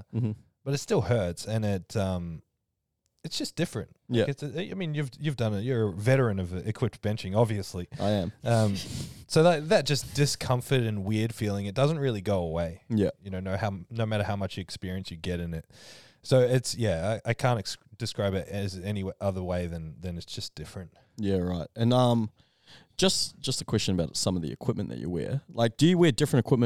mm-hmm. but it still hurts, and it um, it's just different. Yeah, like a, I mean, you've you've done it. You're a veteran of equipped benching, obviously. I am. Um, so that that just discomfort and weird feeling, it doesn't really go away. Yeah, you know, no how no matter how much experience you get in it. So it's yeah, I, I can't ex- describe it as any other way than than it's just different. Yeah, right. And um, just just a question about some of the equipment that you wear. Like, do you wear different equipment